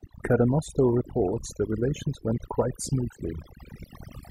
Cadamosto reports their relations went quite smoothly.